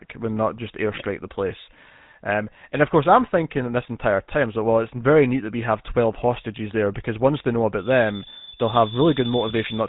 We're not just airstrike the place. Um, and of course, I'm thinking this entire time, so well, it's very neat that we have 12 hostages there because once they know about them, they'll have really good motivation not